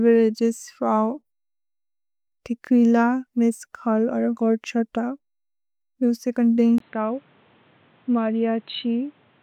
भेवेरगेस् from tequila, mezcal, or a horchata, music contains of mariachi,